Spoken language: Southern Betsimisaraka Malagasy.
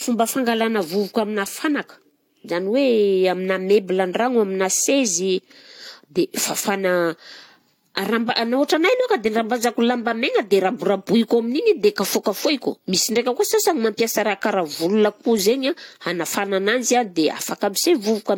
Fomba fangalana vovoka aminà fanaka jany hoe aminà meuble an-dragno, aminà sezy, dia fafana aramba na ohatranay alohaka dia rambazako lamba maigna dia raborabohiko amin'igny i dia kafôkafôhiko, misy ndraika koa sasany mampiasa raha karaha volol'akoho zainy a, anafana ananzy an, dia afaka aby se vovoka